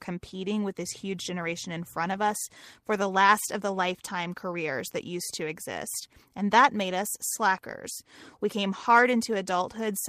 competing with this huge generation in front of us for the last of the lifetime careers that used to exist. And that made us slackers. We came hard into adulthood,